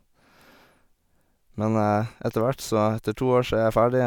Men etter hvert så etter to år så er jeg ferdig.